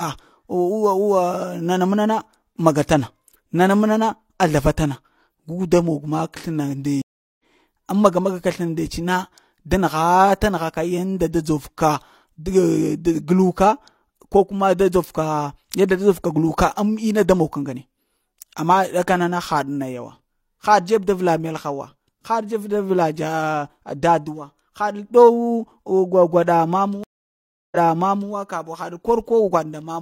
a o uwa-uwa nana mna na maga tana, nana mna na a zlava ta na gu da mog mak slna ndece ŋ maga-maga slna ndec na da nəgha ta nəgha ka yanda da dzorka t't guhuka, ko kuwa da dzarka, yada da dzorka guluka ŋ mnu nda da mog ka ŋgane. Ama ɗakana na haɗ naya wa haɗ naya wa hal dzeb da vla melha wa, hal dzeb da vla ah dad wa, hal ɗawu gwaɗa mamuwa, hal dow kor gwaɗa nda